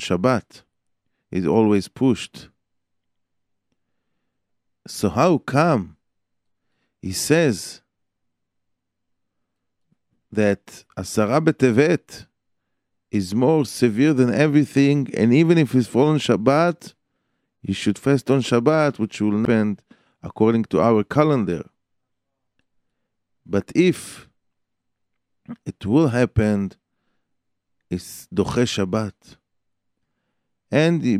Shabbat is always pushed. So, how come he says that Asara Betevet is more severe than everything, and even if it's fallen Shabbat, you should fast on Shabbat, which will happen according to our calendar. But if it will happen, דוחה שבת. And he